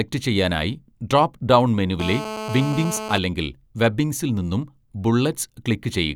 Select ചെയ്യാനായി drop down മെനുവിലെ Wingdings അല്ലെങ്കിൽ വെബിങ്സിൽ നിന്നും ബുളളറ്റ്സ് ക്ലിക്ക് ചെയ്യുക.